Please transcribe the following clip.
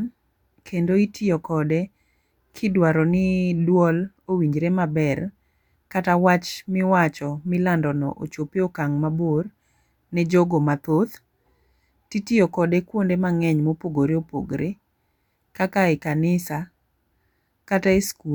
kendo itiyo kode kidwaro ni duol owinjre maber kata wach miwacho milando no ochope okang' mabor ne jogo mathoth. Titiyo kode kuonde mang'eny mopogre opogore kaka yi kanisa kate skunde